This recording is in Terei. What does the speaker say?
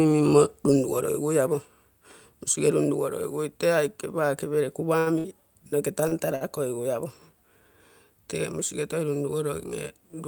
mimmo tuntugorogigui apo, tee aike perekupa omi nokek tantarakogigui apo, tee musige toi runrugorogim ee